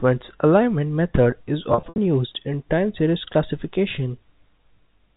sequence alignment method is often used in time series classification.